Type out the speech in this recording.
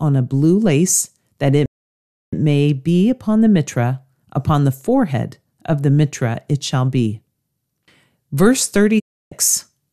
on a blue lace, that it may be upon the mitre Upon the forehead of the mitre it shall be. Verse 36